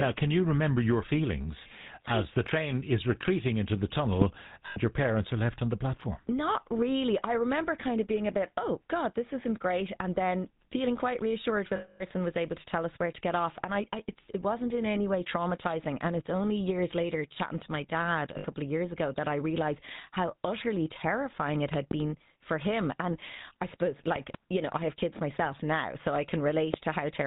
Now, can you remember your feelings as the train is retreating into the tunnel your parents are left on the platform? Not really. I remember kind of being a bit, oh God, this isn't great, and then feeling quite reassured when person was able to tell us where to get off. And I, I it wasn't in any way traumatizing. And it's only years later, chatting to my dad a couple of years ago, that I realized how utterly terrifying it had been for him. And I suppose, like, you know, I have kids myself now, so I can relate to how